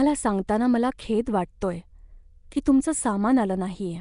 सांगताना मला खेद वाटतोय की तुमचं सामान आलं नाहीये.